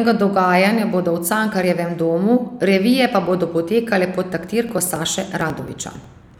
dogajanja bodo v Cankarjevem domu, revije pa bodo potekale pod taktirko Saše Radovića.